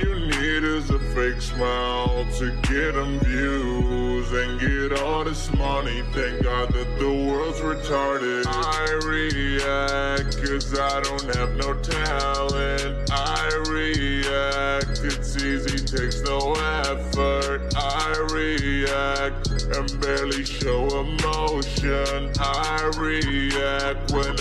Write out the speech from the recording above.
you need is a fake smile to get them views and get all this money. Thank God that the world's retarded. I react, cause I don't have no talent. I react, it's easy, takes no effort. I react and barely show a emotion. I react when